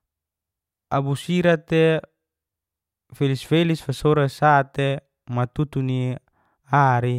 abus ira ta felis felis fesora sate matutuni ari